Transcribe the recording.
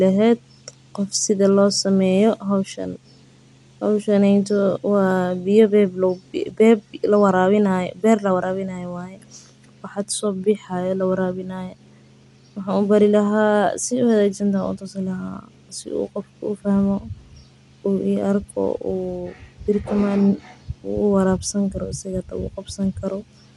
lawarawinayo oo wax hada sobaxayo oo lawarawinayo waxa ubari laha sidan wanagsan ayan utusi laha sii uu qofka ufahmo uu iarko oo beri kamalin uu warabsani karo.